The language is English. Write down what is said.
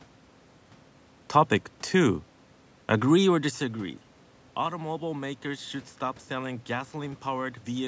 Topic 2 Agree or disagree? Automobile makers should stop selling gasoline powered